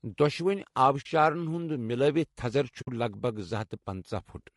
دۄشوٕنۍ آبشارن ہُنٛد مِلٲوِتھ تھزر چھُ لگ بگ زٕ ہتھَ تہٕ پنژاہ فٹ۔